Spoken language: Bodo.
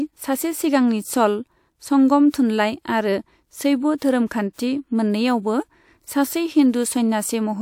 सासे सिगांनि च'ल, संगम थुनलाइ आरो शैब धोरोमखान्थि मोन्नैआवबो सासे हिन्दु सन्यासि